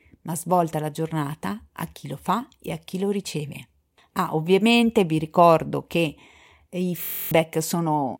ma svolta la giornata a chi lo fa e a chi lo riceve. Ah, ovviamente vi ricordo che i feedback sono,